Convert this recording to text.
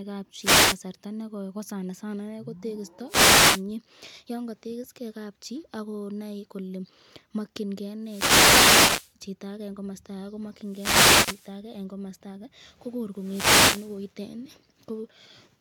kabchi eng kasarta nekoi ko sanasana ko tekisto ak chamyet yon katekis ke kabchi a konai kole makyin ken nee chitake, eng komasata ake komakyinke nee chitake eng komasata